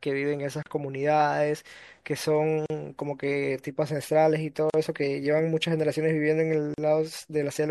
que viven en esas comunidades, que son como que tipo ancestrales y todo eso, que llevan muchas generaciones viviendo en el lado s- de la selva